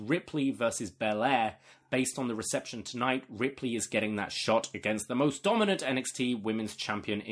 Ripley versus Belair. Based on the reception tonight, Ripley is getting that shot against the most dominant NXT women's champion in